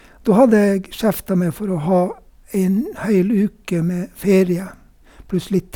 Da hadde jeg skjefta meg for å ha en hel uke med ferie pluss litt